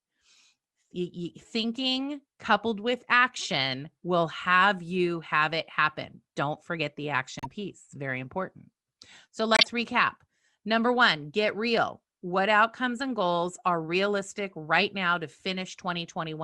thinking coupled with action will have you have it happen. Don't forget the action piece, very important. So let's recap. Number one, get real. What outcomes and goals are realistic right now to finish 2021